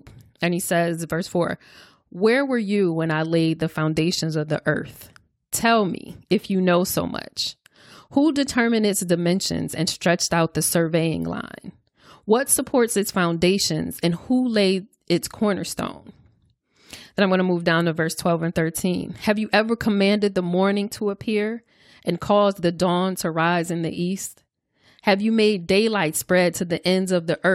And he says, verse four, Where were you when I laid the foundations of the earth? Tell me if you know so much. Who determined its dimensions and stretched out the surveying line? What supports its foundations and who laid its cornerstone? Then I'm going to move down to verse 12 and 13. Have you ever commanded the morning to appear and caused the dawn to rise in the east? Have you made daylight spread to the ends of the